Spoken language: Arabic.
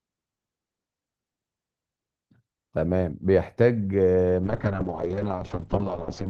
تمام بيحتاج آه، مكنة معينة عشان تطلع العصير